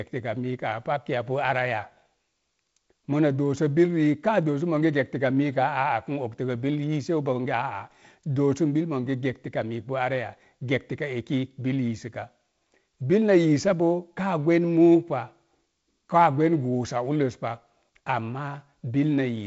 Gəktəka miikaa pak ya? Pu ara ya? Mona doosə bil rii, kaa doosu monge gəktəka miikaa aa ák, n ogtəgə bil yiiseu pa, bonge aa á, doosum bil monge gəktəko miik pu araya? Gəktəka eki bil yiisəka. Bilna yiisa boo ka gwen muuk pa, kaa gwen goosa ullos pa, amma bilna yiisa